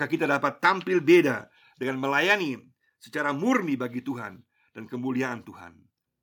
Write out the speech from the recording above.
kita dapat tampil beda dengan melayani secara murni bagi Tuhan dan kemuliaan Tuhan.